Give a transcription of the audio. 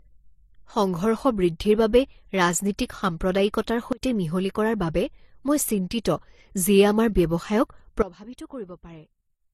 সংঘৰ্ষ বৃদ্ধিৰ বাবে ৰাজনীতিক সাম্প্ৰদায়িকতাৰ সৈতে মিহলি কৰাৰ বাবে মই চিন্তিত যিয়ে আমাৰ ব্যৱসায়ক প্ৰভাৱিত কৰিব পাৰে।